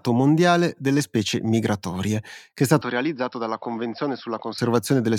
mondiale delle specie migratorie, che è stato realizzato dalla Convenzione sulla conservazione delle